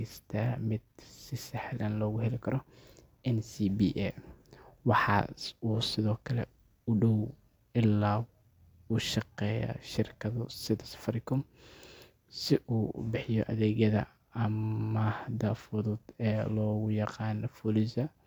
adeeggiisa mid si sahlan loo heli karo. NCBA waxa uu sidoo kale si dhow ula shaqeeyaa shirkado sida Safaricom si uu u bixiyo adeegyada amaahda fudud ee loo yaqaan Fuliza,